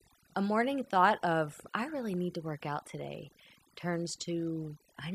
A morning thought of, I really need to work out today, turns to, I